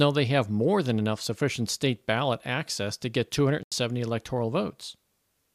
though they have more than enough sufficient state ballot access to get 270 electoral votes?